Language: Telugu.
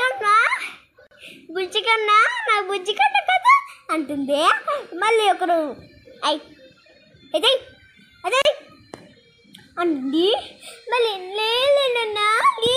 కన్నా బుజ్జి కన్నా నా బుజ్జి కదా అంటుంది మళ్ళీ ఒకరు అయి అదే అదే అండి మళ్ళీ లేలేనన్నా